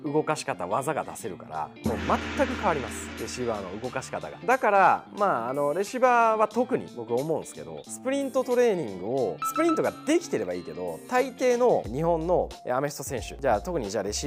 動かし方技が出せるからもう全く変わりますレシーバーの動かし方がだからまああのレシーバーは特に僕思うんですけどスプリントトレーニングをスプリントができてればいいけど大抵の日本のアメフト選手じゃあ特にじゃあレシ